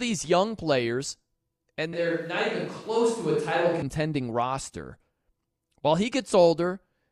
these young players, and they're not even close to a title contending roster, while he gets older